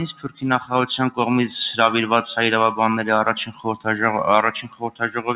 Սփյուռքի նախարարության կողմից հրավիրված հայ իրավաբանների առաջին խորհրդաժողովի առաջին խորհրդաժողովի